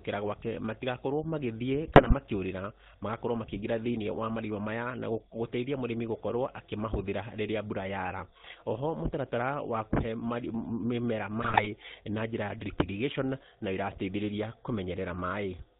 gwake matigakorwo magĩthiĩ kana makĩũrĩra. Magakorwo makĩingĩra thĩinĩ wa marima maya na gũteithia mũrĩmi gũkorwo akĩmahũthĩra rĩrĩa mbura yaara. Oho mũtaratara wa kũhe mĩmera maĩ na njĩra ya Drip irrigation no ĩrateithĩrĩra kũmenyerera maĩ.